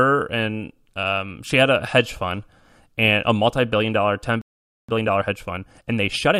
her and um she had a hedge fund and a multi-billion dollar 10 billion dollar hedge fund and they shut